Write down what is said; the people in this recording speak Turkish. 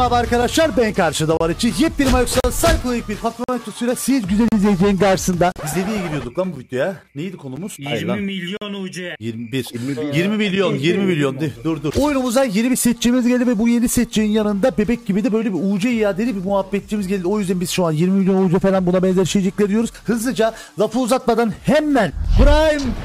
merhaba arkadaşlar. Ben karşıda var için yepyeni Microsoft Psycho'yı bir patron kutusuyla siz güzel izleyeceğin karşısında. Biz ne diye giriyorduk lan bu videoya? Neydi konumuz? 20 milyon UC. 21. 21. 20 milyon. 20 milyon. dur dur. Oyunumuza yeni bir setçimiz geldi ve bu yeni setçinin yanında bebek gibi de böyle bir UC iadeli bir muhabbetçimiz geldi. O yüzden biz şu an 20 milyon UC falan buna benzer şeycikler diyoruz. Hızlıca lafı uzatmadan hemen Prime